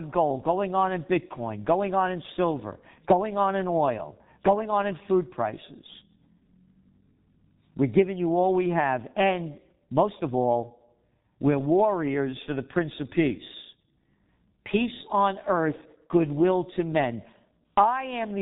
in gold, going on in Bitcoin, going on in silver, going on in oil, going on in food prices. We're giving you all we have, and most of all, we're warriors for the Prince of Peace. Peace on earth, goodwill to men. I am the